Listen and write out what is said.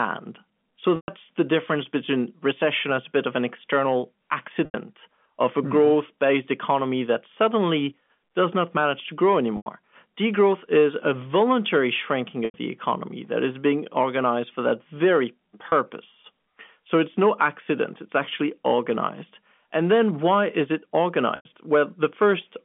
planned. So that's the difference between recession as a bit of an external accident of a mm. Mm-hmm. growth based economy that suddenly does not manage to grow anymore. Degrowth is a voluntary shrinking the economy that is being organized for that very purpose. So it's no accident, it's actually organized. And then why is it organized? Well, the first